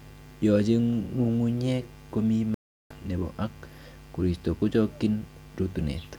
Yoche ngungunyeek komi nebo ak korista kochokyin rutunet